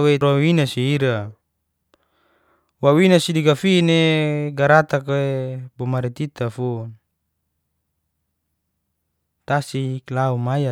tawei wawina si ira, wawina si di gafine garatak'ae bomari tita fun. tasik lau maya